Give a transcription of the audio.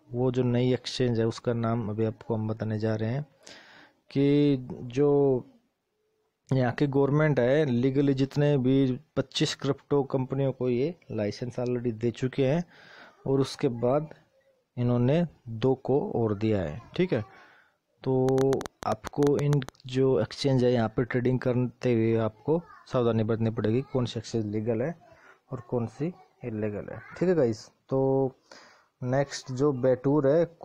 वो जो नई एक्सचेंज है उसका नाम अभी आपको हम बताने जा रहे हैं कि जो यहाँ की गवर्नमेंट है लीगली जितने भी 25 क्रिप्टो कंपनियों को ये लाइसेंस ऑलरेडी दे चुके हैं और उसके बाद इन्होंने दो को और दिया है ठीक है तो आपको इन जो एक्सचेंज है यहाँ पर ट्रेडिंग करते हुए आपको सावधानी बरतनी पड़ेगी कौन सी एक्सचेंज लीगल है और कौन सी इलीगल है ठीक है गाइस तो नेक्स्ट जो बेटूर है